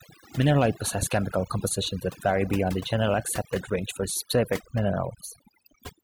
Mineraloids possess chemical compositions that vary beyond the generally accepted ranges for specific minerals.